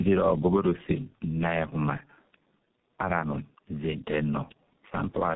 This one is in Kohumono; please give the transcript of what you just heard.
hobo bharofem nna ehuhuma ara num nzen tanno sam pabha